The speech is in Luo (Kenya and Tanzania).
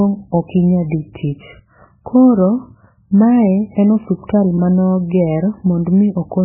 okinyal dhi tich. Koro mae en osuptal mane oger mondo mi okony